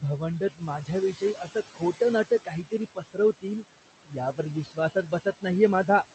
भावंडंच माझ्याविषयी असं खोटंनाटं काहीतरी पसरवतील यावर विश्वासच बसत नाहीये माझा.